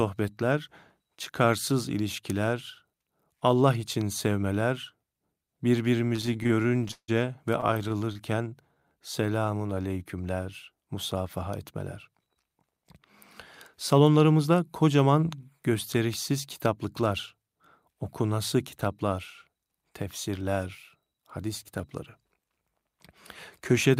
sohbetler, çıkarsız ilişkiler, Allah için sevmeler, birbirimizi görünce ve ayrılırken selamun aleykümler, musafaha etmeler. Salonlarımızda kocaman gösterişsiz kitaplıklar, okunası kitaplar, tefsirler, hadis kitapları. Köşede